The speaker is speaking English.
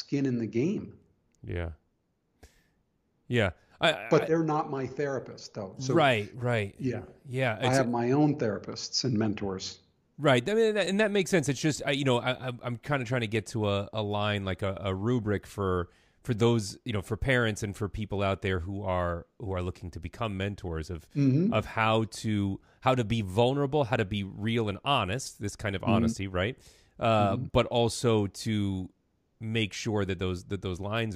skin in the game. Yeah. Yeah. I, but they're not my therapist, though. So, right, right. Yeah. Yeah. I have my own therapists and mentors. Right. I mean, and that makes sense. It's just, I, you know, I, am kind of trying to get to a, a line, like a, a rubric for for those you know for parents and for people out there who are who are looking to become mentors of mm-hmm. of how to how to be vulnerable how to be real and honest this kind of mm-hmm. honesty right uh, mm-hmm. but also to make sure that those that those lines